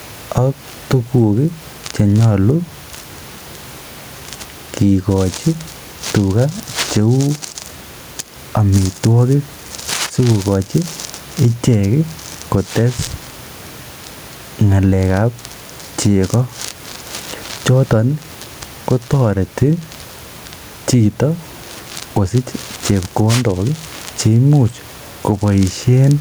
ak tuguk che nyolu kigochi tuga cheu amitwogik sikogochi ichek kotes ng'alekab chego choton kotoreti chito kosich chepkondok che imuch koboisien